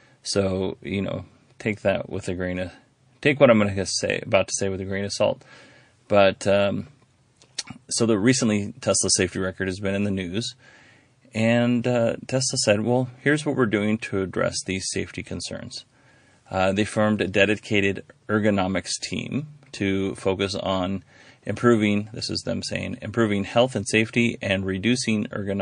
so you know, take that with a grain of take what I'm going to say about to say with a grain of salt. But um, so the recently Tesla safety record has been in the news, and uh, Tesla said, "Well, here's what we're doing to address these safety concerns." Uh, they formed a dedicated ergonomics team to focus on improving. This is them saying improving health and safety and reducing ergonomic